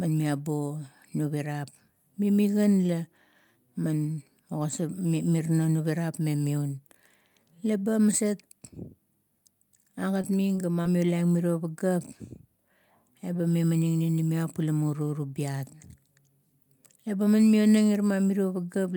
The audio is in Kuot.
meavo muvarap. Mimi gan lama, mirano muvarap me miun. Leba maset agat ming, ga maionang merio pageap, eba mimaning ninimiap ula muru rubiat. Man miona ma na miririo pageap